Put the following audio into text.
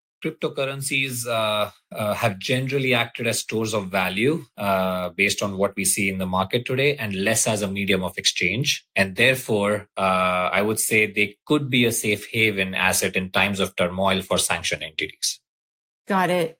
Cryptocurrencies uh, uh, have generally acted as stores of value uh, based on what we see in the market today and less as a medium of exchange. And therefore, uh, I would say they could be a safe haven asset in times of turmoil for sanctioned entities. Got it.